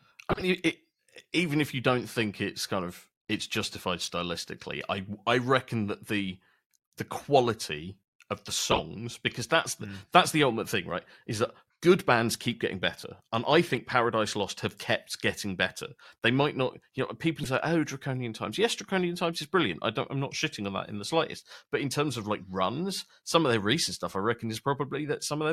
i mean it, it, even if you don't think it's kind of it's justified stylistically i i reckon that the the quality of the songs because that's the, mm. that's the ultimate thing right is that good bands keep getting better, and I think Paradise Lost have kept getting better. They might not, you know, people say, "Oh, Draconian Times." Yes, Draconian Times is brilliant. I don't, I'm not shitting on that in the slightest. But in terms of like runs, some of their recent stuff, I reckon, is probably that some of their